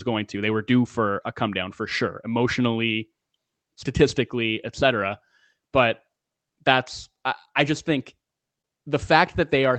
going to. They were due for a come down for sure, emotionally, statistically, etc. But that's I, I just think the fact that they are